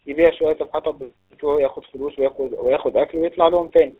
يبيع شوية الحطب بتوعه ياخد فلوس وياخد وياخد أكل ويطلع لهم تاني